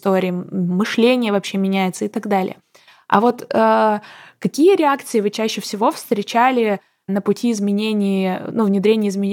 истории, мышление вообще меняется и так далее. А вот э, какие реакции вы чаще всего встречали на пути изменений, ну, внедрения изменений